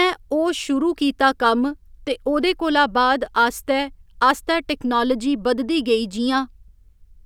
ओह् शुरू कीता कम्म ते ओह्दे कोला बाद आस्तै आस्तै टेक्नोलाजी बधदी गेई जि'यां